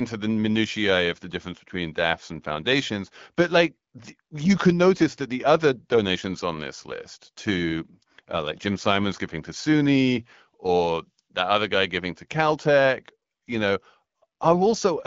into the minutiae of the difference between DAFs and foundations, but like th- you can notice that the other donations on this list to uh, like Jim Simons giving to SUNY or that other guy giving to Caltech, you know, are also